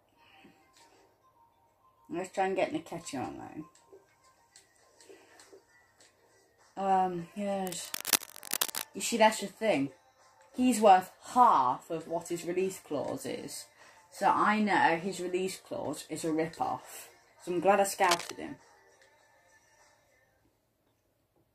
Let's try and get Nketiah online. Um, yes. You see, that's the thing. He's worth half of what his release clause is. So I know his release clause is a rip-off. So I'm glad I scouted him.